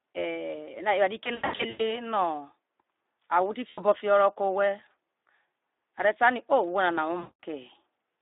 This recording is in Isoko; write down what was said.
ike lakele ahou a ti fi obo ho ke owhe are ti fi oho fi ho ko owe